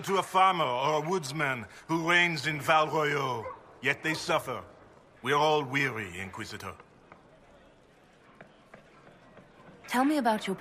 to a farmer or a woodsman who reigns in Val Yet they suffer. We're all weary, Inquisitor. Tell me about your